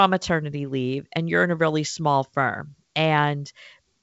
on maternity leave and you're in a really small firm. And